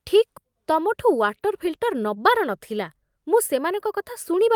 ଠିକ୍ ତମଠୁ water filter ନବାର ନଥିଲା। ମୁଁ ସେମାନଙ୍କ କଥା ଶୁଣିବା